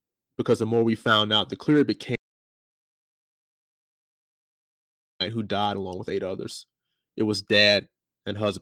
Because the more we found out, the clearer it became Bryant who died along with eight others. It was dad and husband.